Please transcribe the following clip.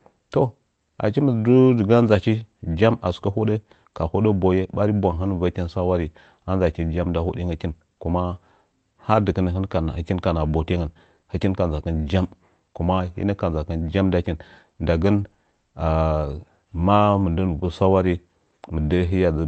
toh achi dɨgaa ndzachi jam asɨkə hodə ka hodə boye ɓari bwang hinɨm vəkin sa wazi a ndzəkin jam nda hələngə kin kuma ha dɨkɨnə hɨn ka naha botangən hɨkin ka dzakɨn jam kuma hinə ke ndzakɨn jam nda hɨkin ndagən azema mɨndən mɨ vu sawari mɨdə'ə hiya dzi